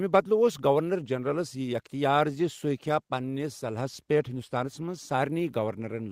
بدلہٕ اوس گورنر جنرلس یہِ اٮ۪ختیار زِ سُہ ہیٚکہِ ہا پننہِ صلحس پٮ۪ٹھ ہندوستانس منٛز سارنےٕ گورنرن